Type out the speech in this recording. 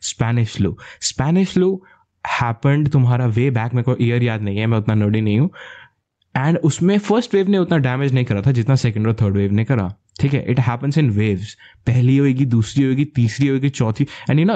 Spanish flu Spanish flu happened तुम्हारा way back मेरे को ईयर याद नहीं है मैं उतना नोडी नहीं हूँ एंड उसमें फर्स्ट वेव ने उतना डैमेज नहीं करा था जितना सेकेंड और थर्ड वेव ने करा ठीक है इट हैपन्स इन वेव्स पहली होएगी दूसरी होएगी तीसरी होएगी चौथी एंड यू नो